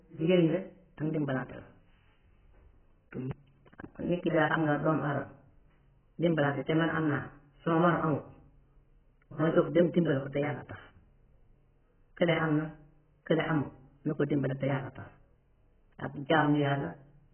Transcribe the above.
njëriñ la ak ndimbalante la. Waaw nit ki kay xam nga doomi adama ndimbalante te man am naa, sama morom amul, ma jóg dem dimbali ko te yàlla tax, kële am na, kële amul na ko dimbale te yàlla tax, ak jaamu yàlla,